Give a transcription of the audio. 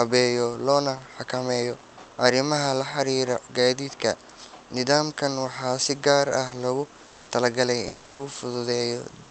habeeyo loona xakameeyo arrimaha la xiriira gaadiidka. Nidaamkan waxaa si gaar ah loogu talagalay fududeeyo